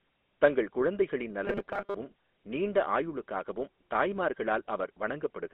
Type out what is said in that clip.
தங்கள் குழந்தைகளின் நலனுக்காகவும், நீண்ட ஆயுளுக்காகவும் தாய்மார்களால் அவர் வணங்கப்படுகிறார்.